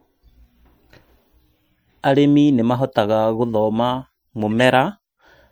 Arĩmi nĩmahotaga gũthoma mũmera,